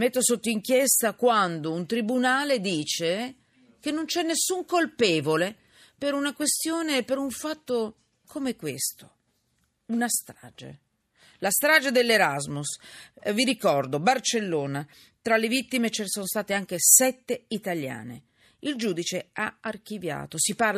metto sotto inchiesta quando un tribunale dice che non c'è nessun colpevole per una questione, per un fatto come questo, una strage. La strage dell'Erasmus, eh, vi ricordo, Barcellona, tra le vittime ci sono state anche sette italiane. Il giudice ha archiviato, si parla